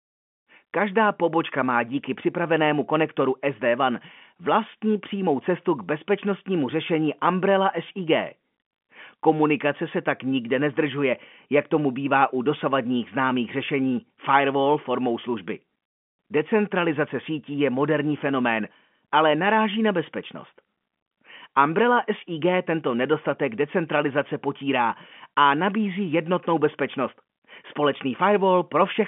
Každá pobočka má díky připravenému konektoru SD1 vlastní přímou cestu k bezpečnostnímu řešení Umbrella SIG. Komunikace se tak nikde nezdržuje, jak tomu bývá u dosavadních známých řešení firewall formou služby. Decentralizace sítí je moderní fenomén, ale naráží na bezpečnost. Umbrella SIG tento nedostatek decentralizace potírá a nabízí jednotnou bezpečnost. Společný firewall pro všechny